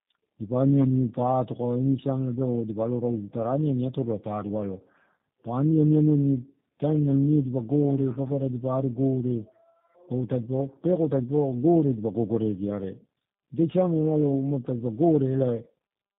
dipa aniani dipa atoka anua rausu ela pa okudia dipa aniani dipa atoka ini siamela beau dipa alo rausu tara aniani atorola pa aru alo, pa ani ani ani taim naming dipa eg gore babara dipa aru gore oh tadipa peko tadipaka gore ela dipa gogore edia are idai siamela umado nalo tadipa gore